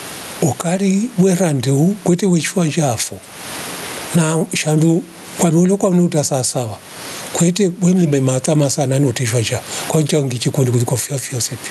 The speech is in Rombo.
Ukari wera ndehu kwete wishi fonshavo na ushandu kwarulo kwanuta saasawa kwete mbwimbile metama saa nanu utishishwa kwa ncha ungichi kundi kuriko fyo- fyosepio